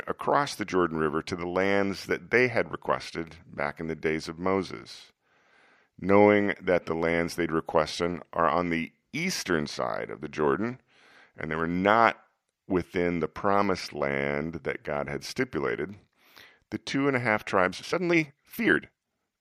across the Jordan River to the lands that they had requested back in the days of Moses, knowing that the lands they'd requested are on the eastern side of the Jordan, and they were not within the promised land that God had stipulated, the two and a half tribes suddenly feared